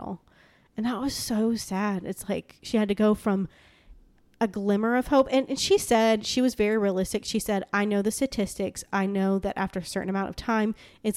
And that was so sad. It's like she had to go from a glimmer of hope. And, and she said, she was very realistic. She said, I know the statistics. I know that after a certain amount of time, it's